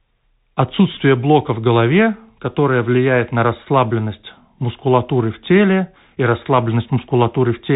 отсутствие блока в голове, которое влияет на расслабленность мускулатуры в теле, и расслабленность мускулатуры в